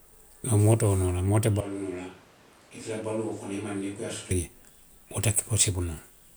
Noŋ moo te wo noo la. Moo te baluu noo la, ite la baluo kono i maŋ nii kuyaa soto jee. Wo te posibili noo la.